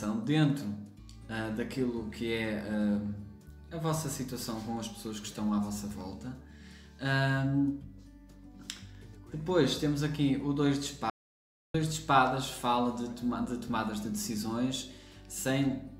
dentro uh, daquilo que é a vossa situação com as pessoas que estão à vossa volta. depois temos aqui o dois de espadas. dois de espadas fala de, toma de tomadas de decisões sem